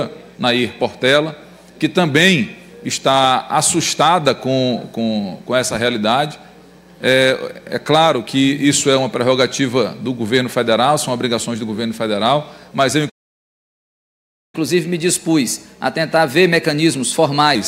Nair Portela, que também está assustada com, com, com essa realidade. É, é, claro que isso é uma prerrogativa do governo federal, são obrigações do governo federal, mas eu, inclusive, me dispus a tentar ver mecanismos formais